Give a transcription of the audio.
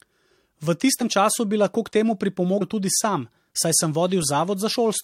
V tistem času bi lahko k temu pripomogel tudi sam, saj sem vodil zavod za šolstvo.